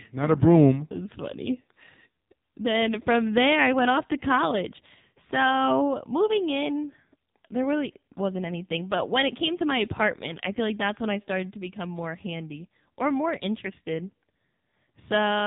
not a broom. It's funny. Then from there, I went off to college. So moving in, there really wasn't anything. But when it came to my apartment, I feel like that's when I started to become more handy or more interested. So